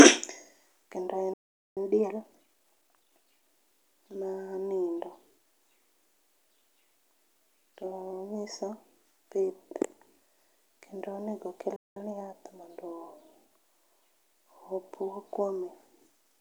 kendo en diel manindo. To onyiso pith kendo onego okelne yath mondo opuo kuome